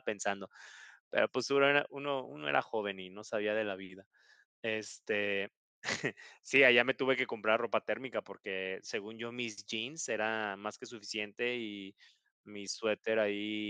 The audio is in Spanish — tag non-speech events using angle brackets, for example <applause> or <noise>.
pensando, pero, pues, uno era uno uno era joven y no sabía de la vida. Este, <laughs> sí, allá me tuve que comprar ropa térmica porque según yo mis jeans era más que suficiente y mi suéter ahí